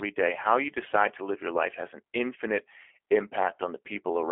day, how you decide to live your life has an infinite impact on the people